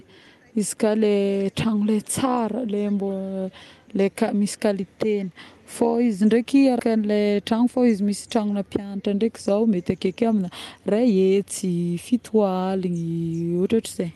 izy ka le tragno le tsara le mbô misy le misy qualité, fô izy ndraiky le tragno fô izy misy tragnona-mpianatra ndraiky zao mety akeke amin'ny iray hetsy, fito aligny ôtrôtrizay